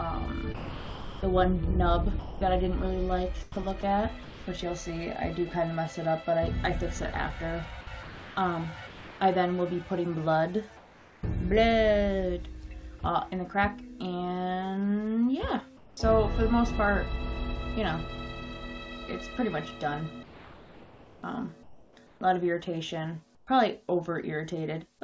um, the one nub that I didn't really like to look at, which you'll see I do kind of mess it up, but I, I fix it after. Um, I then will be putting blood, blood, uh, in the crack, and yeah. So for the most part, you know, it's pretty much done. Um, a lot of irritation, probably over irritated,